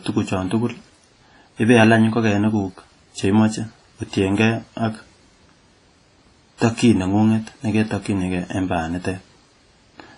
tukuchon tukul ibeaal aany ing'okenikuk cheimoche kotieng'ee ak tokyin neng'ung'et neketokyinikee en banitet,